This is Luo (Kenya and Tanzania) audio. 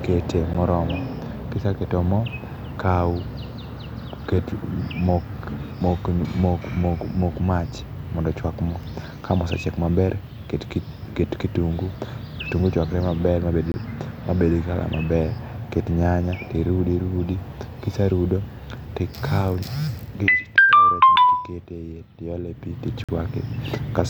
ikete moromo. Kiseketo mo, mok mach mondo ochwak mo. Ka mo osechiek maber, ket kitungi, ka kitungu ochwakre maber mabed gi colour maber, ket nyanya tirudi irudi. Kiserudo tikaw rechno tikete ei tiole pi tichwake, kasto